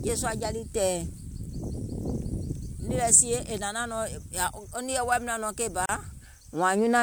jè sùȧ ja lii tɛ̀ɛ̀, nìì lɛ sie è hnȧŋ naȧŋ nɔŋ wo nìeɔ̀ woȧìm naȧŋ nɔŋ keì bà, wȧȧŋ